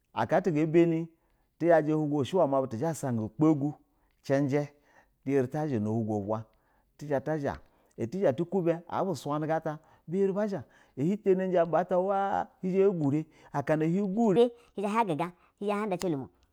okata gabani tayo jɛ butu na shɛ ma butu zha ba saga ukpogu cinji tizha, tazha atu kuba atu suya imɛ a hum tanana jin abubi ta wa hin zha han gurɛ aka na a hin gurɛ hin zha haguga handa cinlwa